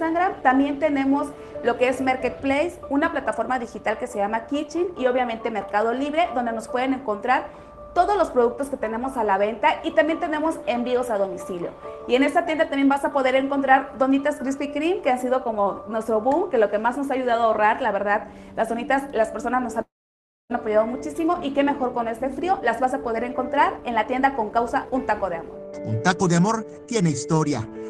Instagram. También tenemos lo que es Marketplace, una plataforma digital que se llama Kitchen y obviamente Mercado Libre, donde nos pueden encontrar todos los productos que tenemos a la venta y también tenemos envíos a domicilio. Y en esta tienda también vas a poder encontrar donitas Krispy Kreme, que ha sido como nuestro boom, que lo que más nos ha ayudado a ahorrar, la verdad, las donitas, las personas nos han apoyado muchísimo y qué mejor con este frío, las vas a poder encontrar en la tienda con causa Un Taco de Amor. Un Taco de Amor tiene historia.